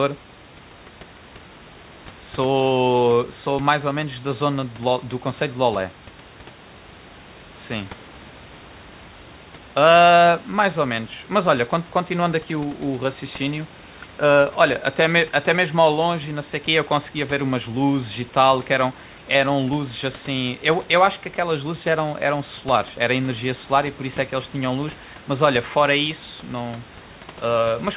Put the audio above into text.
Sou, sou mais ou menos da zona de Lo- do Conselho de Lolé. Sim. Ah, mais ou menos. Mas olha, con- continuando aqui o, o raciocínio, ah, olha, até, me- até mesmo ao longe, não sei o quê, eu conseguia ver umas luzes e tal, que eram, eram luzes assim. Eu, eu acho que aquelas luzes eram, eram solares, era energia solar e por isso é que eles tinham luz. Mas olha, fora isso, não. Mas